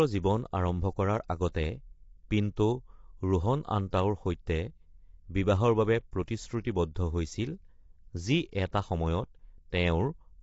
জীৱন আৰম্ভ কৰাৰ আগতে, পিণ্টো ৰোহন আণ্টাওৰ সৈতে বিবাহৰ বাবে প্ৰতিশ্ৰুতিবদ্ধ হৈছিল, যি এটা সময়ত তেওঁৰ